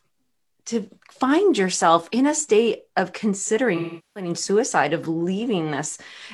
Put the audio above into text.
to find yourself in a state of considering suicide of leaving this